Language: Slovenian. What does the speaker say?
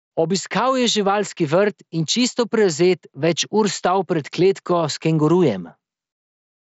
Obiskal je živalski vrt in čisto prevzet več ur stal pred kletko s kengurujem.